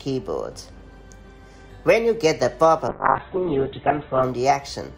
keyboard. When you get the pop-up asking you to confirm the action,